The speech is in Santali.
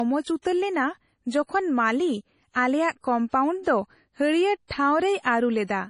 ᱨᱚᱢᱚᱪ ᱩᱛᱟᱹᱨ ᱞᱮᱱᱟ ᱡᱚᱠᱷᱚᱱ ᱢᱟᱞᱤ ᱟᱞᱮᱭᱟᱜ ᱠᱚᱢᱯᱟᱣᱩᱱᱰ ᱫᱚ ᱦᱟᱹᱲᱭᱟᱹᱨ ᱴᱷᱟᱣ ᱨᱮᱭ ᱟᱹᱨᱩ ᱞᱮᱫᱟ ᱾